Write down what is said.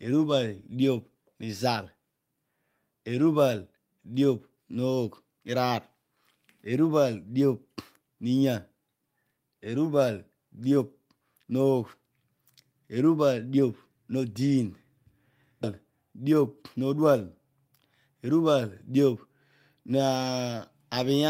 diobh